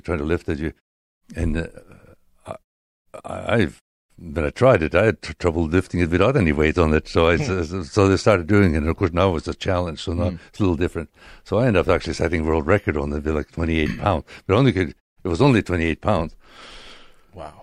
trying to lift it, you and I've when I tried it, I had t- trouble lifting it without any weight on it. So I hmm. so they started doing it, and of course now it's a challenge, so now hmm. it's a little different. So I ended up actually setting world record on it, like twenty eight pounds, but only could, it was only twenty eight pounds. Wow,